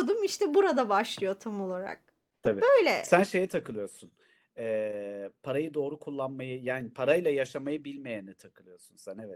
işte burada başlıyor tam olarak. Tabii. Böyle. Sen şeye takılıyorsun. Ee, parayı doğru kullanmayı yani parayla yaşamayı bilmeyene takılıyorsun sen evet.